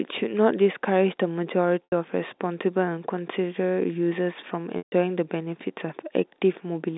it should not discourage the majority of responsible and considerate users from enjoying the benefits of active